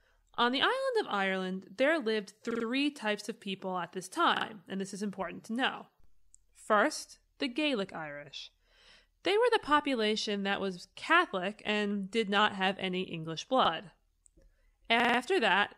On the island of Ireland, there lived three types of people at this time, and this is important to know. First, the Gaelic Irish. They were the population that was Catholic and did not have any English blood. After that,